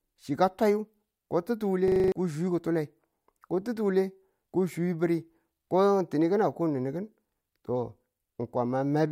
chi ka dwayu ko ti̱ttu wule ku chuu ki̱tule ku ti̱tiwule ko chi bi̱ri ko tin kina? ko nin kin. To ng Kwama mabe